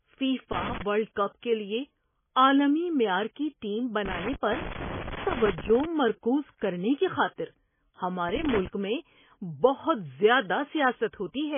FIFA world cup کے لیے عالمی معیار کی ٹیم بنانے پر توجہ مرکوز کرنے کی خاطر ہمارے ملک میں بہت زیادہ سیاست ہوتی